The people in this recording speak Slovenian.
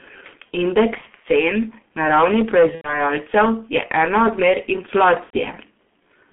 Indeks cen na ravni proizvajalcev je ena od mer inflacije.